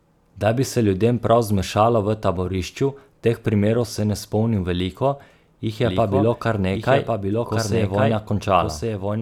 Da bi se ljudem prav zmešalo v taborišču, teh primerov se ne spomnim veliko, jih je pa bilo kar nekaj, ko se je vojna končala.